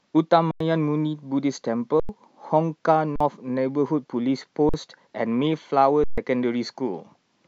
Uttamayanmuni Buddhist Temple Hong Kah North Neighbourhood Police Post and Mayflower Secondary School